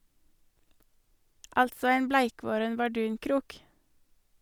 Altså ein bleikvoren bardunkrok.